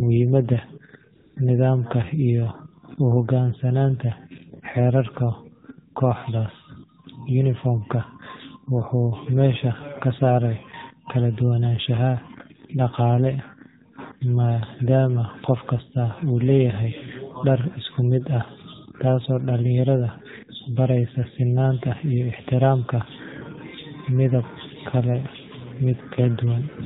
muhiimadda nidaamka iyo u hoggaansanaanta xeerarka kooxda. [Uniformka] wuxuu meesha ka saaraa kala duwanaanshaha dhaqaale maadaama qof kastoo leeyahay dhar isku mid ah, taas oo dhalinyarada bareysa sunta ixtiraamka midab kale oo ka duwan.